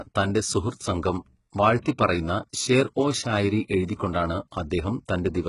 തൻ്റെ സുഹൃദ് സംഘം വാഴ്ത്തിപ്പറയുന്ന ശേർ ഓ ശായരി എഴുതിക്കൊണ്ടാണ് അദ്ദേഹം തന്റെ